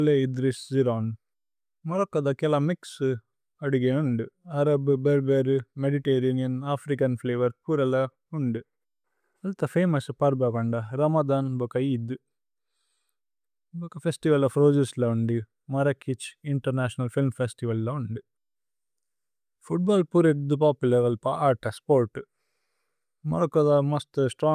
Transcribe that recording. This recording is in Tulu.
ഇദ്രിസ് ജിരോന്। മോരക്കോ ദ കേല മിക്സ് അദിഗേ ഉന്ദു। Arab, Berber, Mediterranean, African flavour പുരല ഉന്ദു। അല്ത ഫമോഉസ് പര്ബ പന്ദ രമദന് ബോക ഏഇദ്। ഭോക ഫേസ്തിവല് ഓഫ് രോസേസ് ല ഉന്ദു, മര്രകേഛ് ഇന്തേര്നതിഓനല് ഫില്മ് ഫേസ്തിവല് ല ഉന്ദു। ഫൂത്ബല്ല് പുരേദ്ദ് പോപുലര് വല്പ ആത സ്പോര്തു। മോരക്കോ ദ മസ്ത സ്ത്രോന്ഗ്